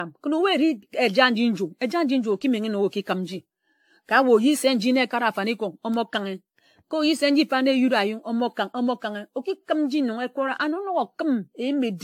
kań ken ebu eri eja nji nju eja nji nju oki menghe nnon oki kim nji ka ye oyi se nji na ekara afanikoń ȯmo kanghe ka oyi se nji mfa na eyud-a-ayun̄ ōmo kāk omo kānghe oki kim nji nnon ekora and onok okim eyim edim